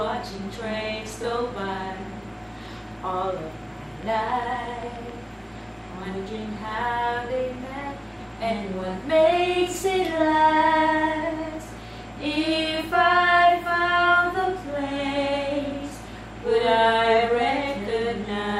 watching trains go by all of my life, wondering how they met and what makes it last. If I found the place, would I recognize